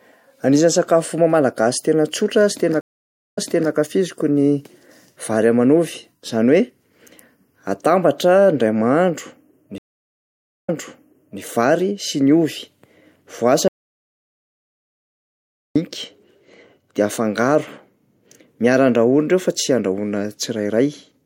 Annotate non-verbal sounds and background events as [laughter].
Anisan'ny sakafo maha-malagasy tena tsotra sy tena [noise] ankafiziko ny vary aman'ovy, zany hoe atambatra indray mahandro ny vary sy ny ovy. Voasana majinika de afangaro, miara-andrahoina ireo fa tsy andrahoina tsirairay.